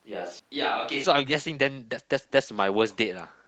ya so ya okay so I'm guessing then that that that's my worst date lah